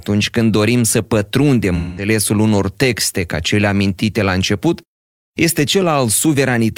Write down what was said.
atunci când dorim să pătrundem înțelesul unor texte ca cele amintite la început este cel al suveranității